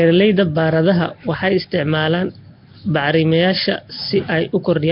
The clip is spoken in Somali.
Beeralayda baradhada waxay isticmaalaan bacrimiyeyaasha si ay u kordhiyaan